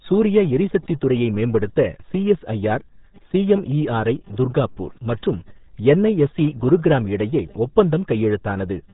சூரிய எரிசக்தித் துறையை மேம்படுத்த சிஎஸ்ஐஆர் சிஎம்இஆர்ஐ, துர்காப்பூர் மற்றும் என்ஐஎஸ்ஈ, குருகிராம் இடையே ஒப்பந்தம் கையெழுத்தானது